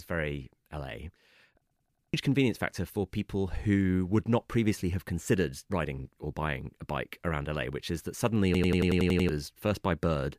very LA. huge convenience factor for people who would not previously have considered riding or buying a bike around LA, which is that suddenly scooters, first by Bird